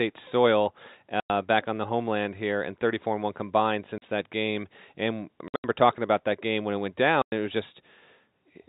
States soil, uh, back on the homeland here, and 34 and one combined since that game. And remember talking about that game when it went down. It was just